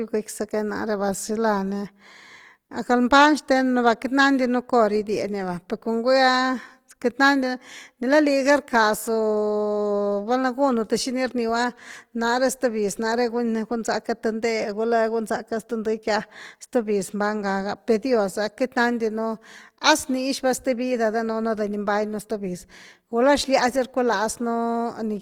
riu gëckizaca ni nare va xilani, galbani xten un va wueity nandi nú cor gigieni va, per com bguï ah queity nandinu. nicla liga rcasu, val’na gunu th xini rniu ah, nare st’ bis, nare guzacka th nde, gula gunzacka sth ndicky ah st’ biz mkbañ gaga, per dios ah queity nandinua snixva sth vida danunu de ni bmañnu sth bz, gula xlia si rcualaznuni